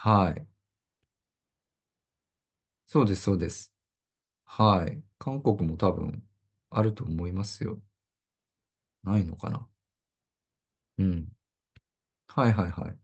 はい。そうです、そうです。はい。韓国も多分あると思いますよ。ないのかな。うん。はいはいはい。